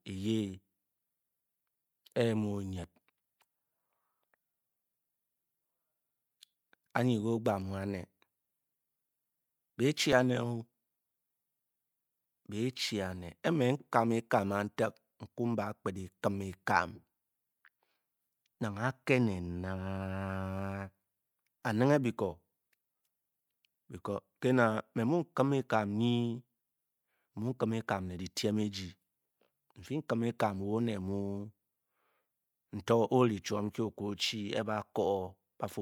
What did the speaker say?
ajanje-me kemu nyal anyi ke ogba mu a’ae, bii chi anē-o e me’ kam e-kam kemtak riku bá kim-e’kam nana a’kéné náá a ninge bikoō kena me mu kim e-kam nē dyitiem eji ofu kim wa’ onet mu, nto ori chwom nku o’ka o-chi e-kóó ba fu